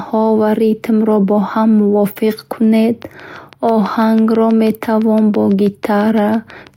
ва ритмро бо ҳам мувофиқ кунед, Оҳангро метавон бо гитара,